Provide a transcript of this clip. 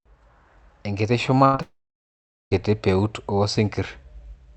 enkiti shumata wenkiti peut oosinkir